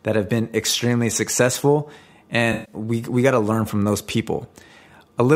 that have been extremely successful. And we, we got to learn from those people a little